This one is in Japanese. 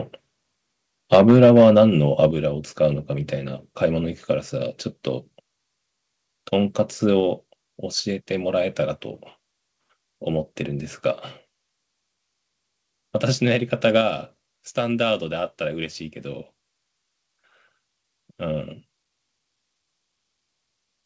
油は何の油を使うのかみたいな買い物行くからさ、ちょっと、とんかつを教えてもらえたらと思ってるんですが、私のやり方がスタンダードであったら嬉しいけど、うん。